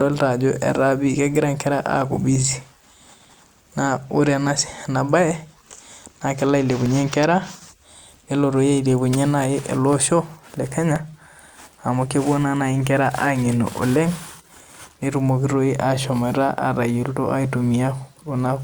adolita Ajo etaa pii kegira Nkera aaku busy naa ore ena mba naa kelo ailepunye Nkera nelo doi ailepunyie ele Osho le Kenya amu kepuo naa naaji Nkera ang'enu oleng netumoki naaji ashomo atayiolo aitumia Kuna laptops enye